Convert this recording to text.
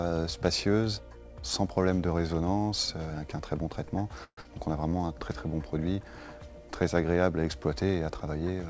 euh, spacieuse, sans problème de résonance, euh, avec un très bon traitement. Donc on a vraiment un très très bon produit, très agréable à exploiter et à travailler